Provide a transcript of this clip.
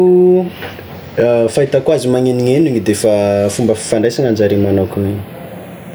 fahitako azy magnegnognegno igny defa fomba fomba fifandraisananjare magnôkagna igny.